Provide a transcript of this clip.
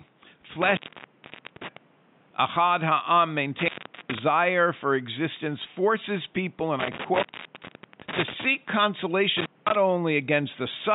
Flesh Ahad Ha'am maintained desire for existence forces people, and seek consolation only against the